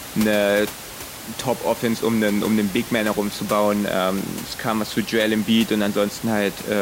eine Top-Offense um den, um den Big Man herumzubauen. Ähm, es kam was zu Joel Embiid und ansonsten halt